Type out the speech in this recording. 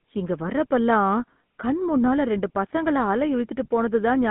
இங்க வர்றப்போல்லாம், கண்முன்னால ரெண்டு பசங்கள அலை இழுத்துட்டுப் போனதுதான்